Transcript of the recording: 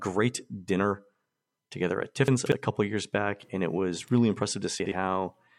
great dinner together at Tiffin's a couple years back, and it was really impressive to see how